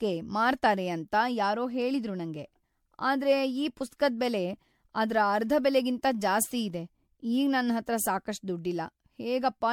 ಮಾರ್ತಾರೆ ಅಂತ ಯಾರೋ ಹೇಳಿದ್ರು ನಂಗೆ. ಆದ್ರೆ ಈ ಪುಸ್ತಕದ್ ಬೆಲೆ ಅದ್ರ ಅರ್ಧ ಬೆಲೆಗಿಂತ ಜಾಸ್ತಿಯಿದೆ. ಈಗ್‌ ನನ್ಹತ್ರ ಸಾಕಷ್ಟ್‌ ದುಡ್ಡಿಲ್ಲ, ಹೇಗಪ್ಪ